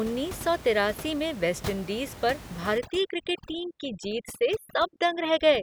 उन्नीस सौ तिरासी में वेस्टइंडीज पर भारतीय क्रिकेट टीम की जीत से सब दंग रह गए!